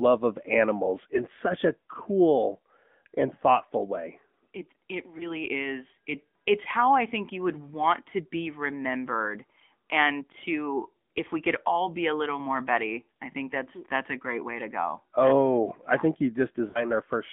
love of animals in such a cool and thoughtful way. It it really is. It it's how I think you would want to be remembered and to if we could all be a little more Betty, I think that's that's a great way to go. Oh, yeah. I think you just designed our first